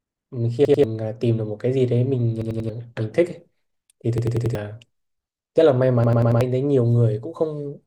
khi mà mình ờ, tìm được một cái gì đấy mình ờ, mình thích ấy, thì thực sự là rất là may mắn bởi vì anh thấy nhiều người cũng không